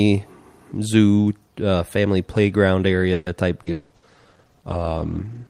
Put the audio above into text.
zoo, uh, family playground area type deal, um,